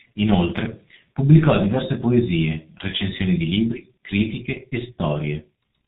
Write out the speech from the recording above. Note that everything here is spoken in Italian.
Inoltre, pubblicò diverse poesie, recensioni di libri, critiche e storie.